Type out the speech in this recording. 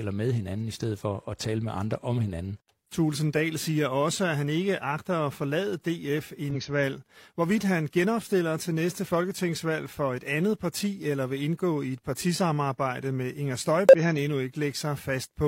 med hinanden, i stedet for at tale med andre om hinanden. Thulsen Dahl siger også, at han ikke agter at forlade DF inden folketingsvalg. Hvorvidt han genopstiller til næste folketingsvalg for et andet parti eller vil indgå i et partisamarbejde med Inger Støjberg, vil han endnu ikke lægge sig fast